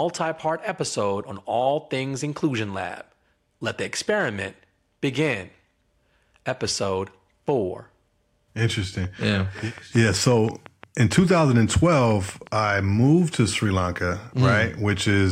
multi part episode on all things Inclusion Lab. Let the experiment begin. Episode 4. Interesting. Yeah. Yeah. So in 2012, I moved to Sri Lanka, mm. right, which is